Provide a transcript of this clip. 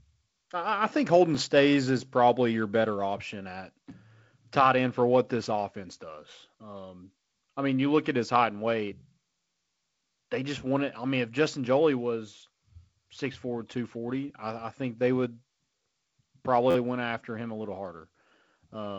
I think Holden Staes is probably your better option at tight end for what this offense does. Um, I mean, you look at his height and weight they just wanted. I mean, if Justin Joly was six four two forty, I, I think they would probably went after him a little harder.